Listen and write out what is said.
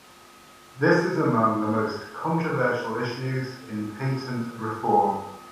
This is among the most controversial issues in patent reform.